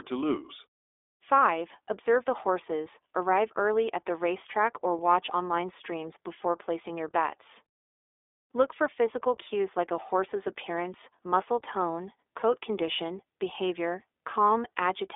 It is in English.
to lose. 5. Observe the horses, arrive early at the racetrack, or watch online streams before placing your bets. Look for physical cues like a horse's appearance, muscle tone, coat condition, behavior, calm, agitated,